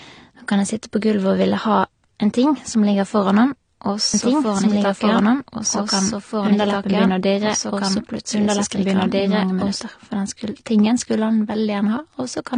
Nå kan han sitte på gulvet og ville ha en ting som ligger foran han, og så får han ikke tak i han, og så kan underleppen begynne å dirre, og så plutselig så skriker han i mange minutter fordi han skull tingen skulle han veldig gjerne ha, og så kan